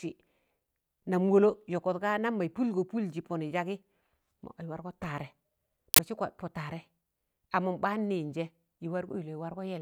nam wọlọ yọkọt gaa nan mọị pụlgọ pụlsị pọnọz yagị as wargọ taarẹ masị kwad pọ taarẹị amụm ɓaan nịịnjẹ ịs wargọ ịlọ ịs yẹl